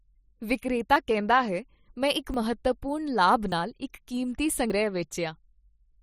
ਵਿਕਰੇਤਾ ਕਹਿੰਦਾ ਹੈ, ਮੈਂ ਇੱਕ ਮਹੱਤਵਪੂਰਣ ਲਾਭ ਨਾਲ ਇੱਕ ਕੀਮਤੀ ਸੰਗ੍ਰਹਿ ਵੇਚਿਆ